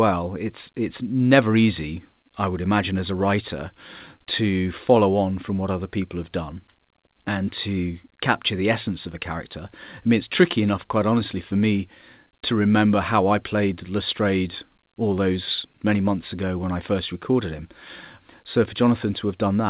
well. It's it's never easy, I would imagine, as a writer, to follow on from what other people have done, and to capture the essence of a character. I mean, it's tricky enough, quite honestly, for me to remember how I played Lestrade all those many months ago when I first recorded him. So for Jonathan to have done